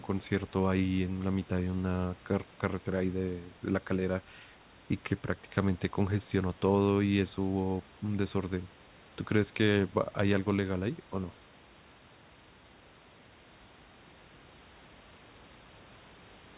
concierto ahí en la mitad de una car- carretera ahí de, de La Calera y que prácticamente congestionó todo y eso hubo un desorden. ¿Tú crees que va- hay algo legal ahí o no?